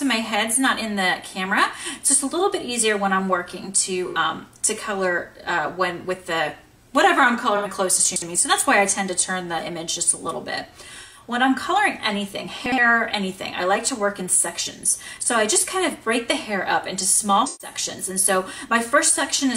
my head's not in the camera. It's just a little bit easier when I'm working to, um, to color uh, when with the whatever I'm coloring closest to me. So that's why I tend to turn the image just a little bit. When I'm coloring anything, hair, anything, I like to work in sections. So I just kind of break the hair up into small sections. And so my first section is